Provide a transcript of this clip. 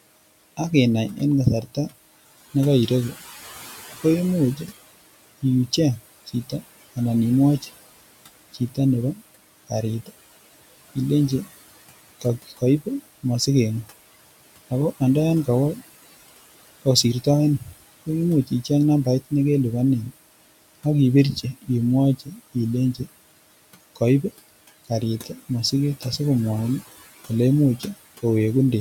akinai eng kasarta nekairegu ko imuch icheny chito anan imwochin chito nebo karit ilenji kaib mosikenyu ako andayan kawo kosirtoenen koimuch icheny nambait nekelipanen akipirchi imwochin ilenji koip karit mosiket asikomwoun oleimuch kowekunden.